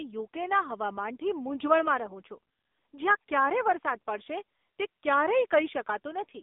યુ.કે.ના હવામાનથી મૂંઝવણમાં રહું છું જ્યાં ક્યારે વરસાદ પડશે તે ક્યારેય કહી શકાતું નથી.